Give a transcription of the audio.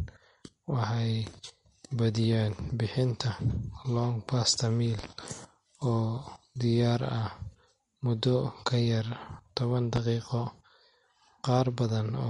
waxay badiyaa bixiyaan long pasta meals oo diyaar ah muddo ka yar toban daqiiqo. Qaar badan oo